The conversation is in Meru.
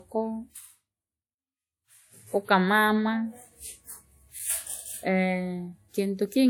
wachokoo ukamama ee gintu kingi